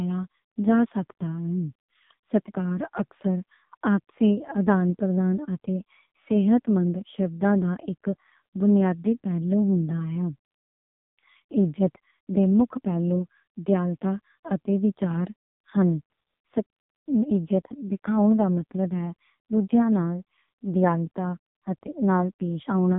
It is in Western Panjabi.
جا سکدا ہے۔ عزت دے مکھی پاسے دیالُتا تے سوچ ہن۔ ایہ ڈیموکریٹک ویلیوز نال، الپ سنکھیاں دے سنمان نال، اتے ایتھکل تے لیگل پہلوآں نال جڑیا